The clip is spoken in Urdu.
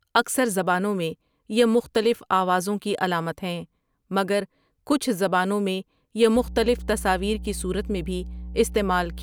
اکثر زبانوں میں یہ مختلف آوازوں کی علامات ہیں مگر کچھ زبانوں میں یہ مختلف تصاویر کی صورت میں بھی استعمال